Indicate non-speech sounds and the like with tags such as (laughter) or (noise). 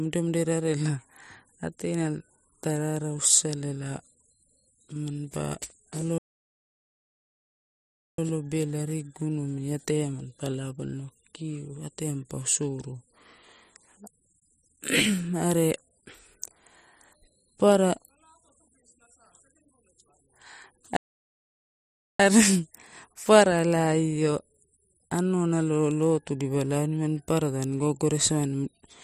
moderare (laughs) ela atea ta rarausu isala ela manpa alo alobela arigu gunu amini atea manpa lo kikiu, ate manpa usuru. (noise) Are papara are (laughs) papara ela io anua nalo lotu elipa lao, nimani papara tamani gogoresamani,